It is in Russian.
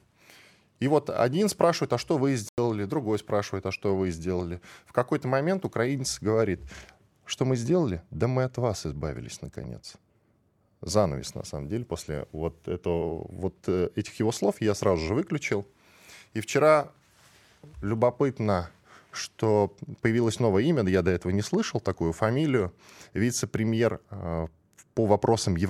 И вот один спрашивает, а что вы сделали, другой спрашивает, а что вы сделали. В какой-то момент украинец говорит, что мы сделали? Да мы от вас избавились, наконец. Занавес, на самом деле, после вот, этого, вот э, этих его слов я сразу же выключил. И вчера любопытно, что появилось новое имя, я до этого не слышал такую фамилию, вице-премьер э, по вопросам